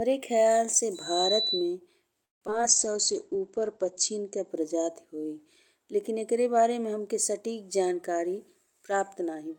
हमरे खयाल से भारत में पाँच सौ से ऊपर पश्चिम के प्रजाति होली, लेकिन एकरे बारे में हमके सटीक जानकारी प्राप्त नाहीं